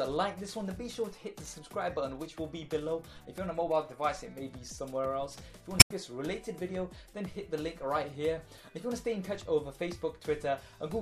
like this one, then be sure to hit the subscribe button, which will be below. If you're on a mobile device, it may be somewhere else. If you want previous related video, then hit the link right here. If you want to stay in touch over Facebook, Twitter, and Google+,